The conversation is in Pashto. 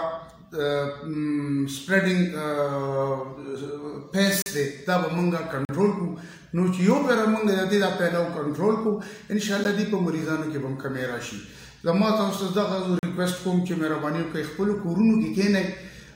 سپریډینګ پیس دی دا به موږ کنټرول کړو نو چې یو پر موږ د دې دا پیلاو کنټرول کړو ان شاء الله دې په مریضانو کې هم کمی راشي زما تاسو ته دا غوښتنه کوم چې مهرباني وکړئ خپل کورونو کې کېنئ